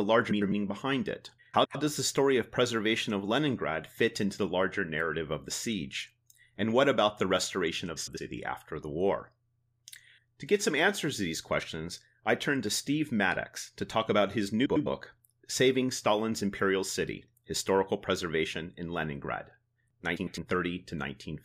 larger meaning behind it? How does the story of preservation of Leningrad fit into the larger narrative of the siege? And what about the restoration of the city after the war? To get some answers to these questions, I turned to Steve Maddox to talk about his new book, Saving Stalin's Imperial City Historical Preservation in Leningrad, 1930 to 1950,